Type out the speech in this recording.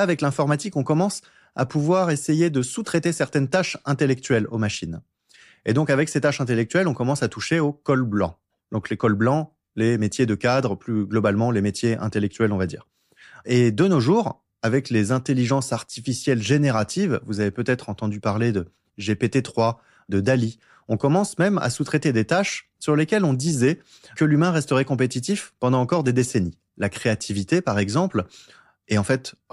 avec l'informatique, on commence à pouvoir essayer de sous-traiter certaines tâches intellectuelles aux machines. Et donc avec ces tâches intellectuelles, on commence à toucher au col blanc. Donc les cols blancs, les métiers de cadre, plus globalement les métiers intellectuels, on va dire. Et de nos jours, avec les intelligences artificielles génératives. Vous avez peut-être entendu parler de GPT-3, de DALI. On commence même à sous-traiter des tâches sur lesquelles on disait que l'humain resterait compétitif pendant encore des décennies. La créativité, par exemple. Et en fait,